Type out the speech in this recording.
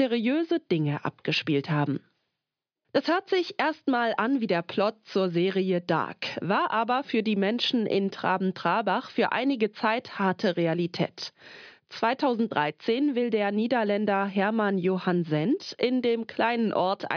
mysteriöse Dinge abgespielt haben. Das hört sich erstmal an wie der Plot zur Serie Dark, war aber für die Menschen in Traben-Trabach für einige Zeit harte Realität. 2013 will der Niederländer Hermann Johann Sendt in dem kleinen Ort